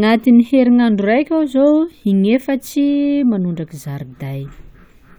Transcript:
Agnatin'ny herignandro raiky aho zô in-efatsy manondraky zariday.